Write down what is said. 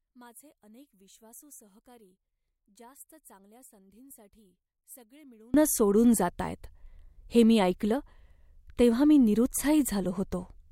माझे अनेक विश्वासू सहकारी जास्त चांगल्या संधींसाठी सगळे मिळूनच सोडून जातायत हे मी ऐकलं तेव्हा मी निरुत्साही झालो होतो.